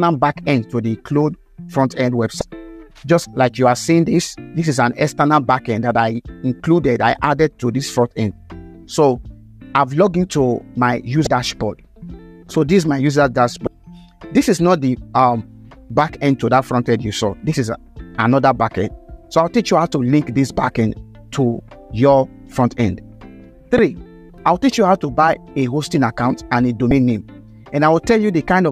backend to the cloned front-end website. Just like you are seeing this, this is an external backend that I included, I added to this front end. So I've logged into my user dashboard. So this is my user dashboard. This is not the um, back end to that front end you saw. This is a, another back end. So I'll teach you how to link this back end to your front end. Three, I'll teach you how to buy a hosting account and a domain name. And I will tell you the kind of